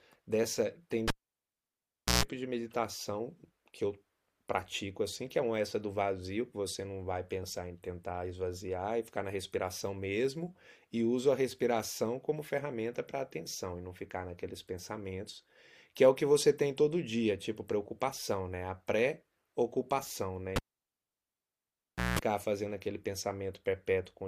dessa, tem tipos de meditação que eu pratico assim, que é uma essa do vazio, que você não vai pensar em tentar esvaziar e ficar na respiração mesmo, e uso a respiração como ferramenta para atenção e não ficar naqueles pensamentos, que é o que você tem todo dia, tipo preocupação, né? A pré-ocupação, né? ficar fazendo aquele pensamento perpétuo,